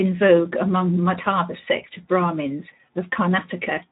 in vogue among Madhava sect Brahmins of Karnataka